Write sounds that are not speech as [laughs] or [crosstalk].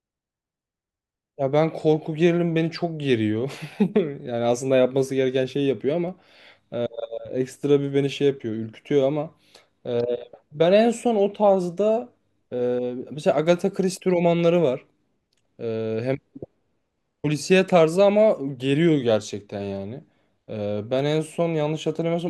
Ya ben korku gerilim beni çok geriyor. [laughs] Yani aslında yapması gereken şeyi yapıyor ama e, ekstra bir beni şey yapıyor, ürkütüyor ama Ee, ben en son o tarzda e, mesela Agatha Christie romanları var. Ee, hem Polisiye tarzı ama geriyor gerçekten yani. Ee, ben en son yanlış hatırlamıyorsam